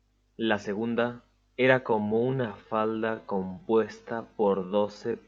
La segunda, era como una falda compuesta por doce